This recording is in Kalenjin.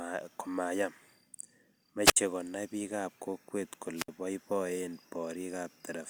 komayam, meche konay biikap kokwet kole boiboen borikab